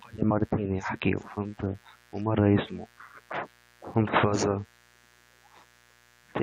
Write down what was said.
à ses connaissances linguistiques, il joue le rôle de Secrétaire aux Relations